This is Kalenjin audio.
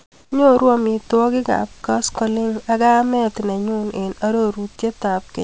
Nyoru amitwogikap koskoliny ak kamet nenyuu eng arorutab